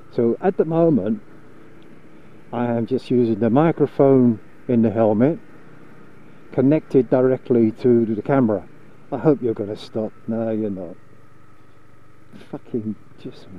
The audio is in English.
So at the moment, I am just using the microphone in the helmet connected directly to the camera. I hope you're going to stop. No, you're not. Fucking just